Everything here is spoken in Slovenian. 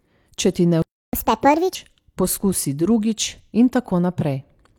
Če ti ne uspe prvič, poskusi drugič in tako naprej.